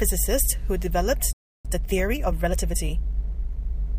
physicist who developed the Theory of Relativity.